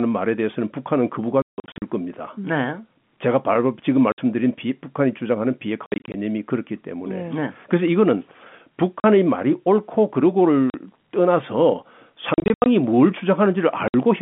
말에 대해서는 북한은 거부감이 없을 겁니다. 네. 제가 바로 지금 말씀드린 비, 북한이 주장하는 비핵화의 개념이 그렇기 때문에 네. 네. 그래서 이거는 북한의 말이 옳고 그르고를 떠나서 상대방이 뭘 주장하는지를 알고